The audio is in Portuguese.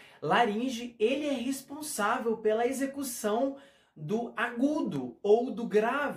laringe, ele é responsável pela execução do agudo ou do grave.